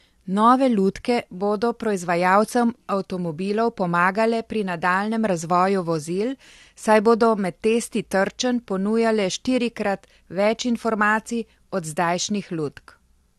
Nove lutke bodo proizvajalcem avtomobilov pomagale pri nadaljnjem razvoju vozil, saj bodo med testi trčenj ponujale štirikrat več informacij od zdajšnjih lutk.